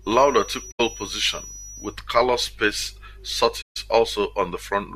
Lauda took pole position, with Carlos Pace's Surtees also on the front